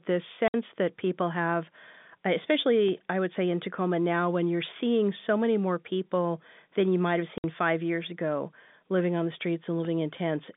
this sense that people have, uh, especially I would say in Tacoma now, when you're seeing so many more people than you might have seen five years ago living on the streets and living in tents,